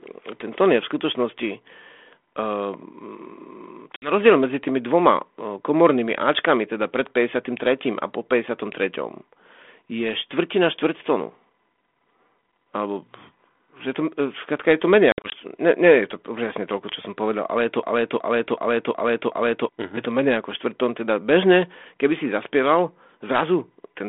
ten tón je v skutočnosti e, mm, rozdiel medzi tými dvoma e, komornými Ačkami, teda pred 53. a po 53. je štvrtina štvrtonu. Alebo je to, e, skratka, je to menej ako... ne, nie je to presne toľko, čo som povedal, ale je to Uh-huh. Mhm. Je to menej ako štvrtón, teda bežne, keby si zaspieval zrazu ten